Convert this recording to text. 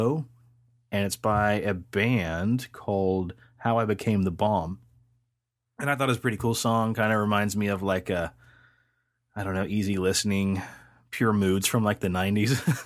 and it's by a band called How I Became the Bomb. And I thought it was a pretty cool song. Kind of reminds me of like a, uh, I don't know, easy listening, pure moods from like the 90s.